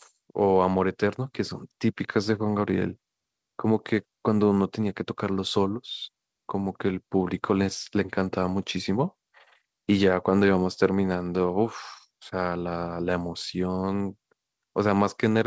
o Amor Eterno, que son típicas de Juan Gabriel, como que cuando uno tenía que tocar los solos, como que el público les le encantaba muchísimo. Y ya cuando íbamos terminando, uff, o sea, la, la emoción, o sea, más que nervios,